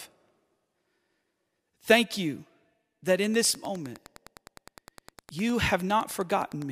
Thank you that in this moment, you have not forgotten